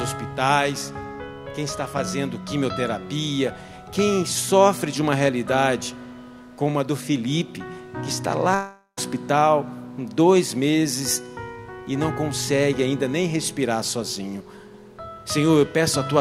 hospitais, quem está fazendo quimioterapia, quem sofre de uma realidade como a do Felipe, que está lá hospital dois meses e não consegue ainda nem respirar sozinho. Senhor, eu peço a tua